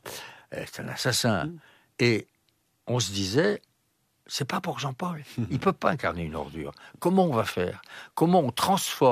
c'est un assassin. Et on se disait, c'est pas pour Jean-Paul. Il peut pas incarner une ordure. Comment on va faire Comment on transforme